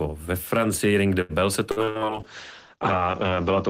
ve Francii, Ring de Bell se to jmenovalo, a byla to